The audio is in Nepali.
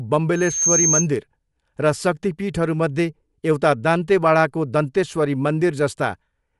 बम्बलेश्वरी मन्दिर र शक्तिपीठहरूमध्ये एउटा दन्तेवाडाको दन्तेश्वरी मन्दिर जस्ता